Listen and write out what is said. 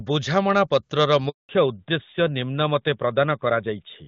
ବୁଝମଣାପତ୍ରର ମୁଖ୍ୟ ଉଦ୍ଦେଶ୍ୟ ନିମ୍ନମତେ ପ୍ରଦାନ କରାଯାଇଛି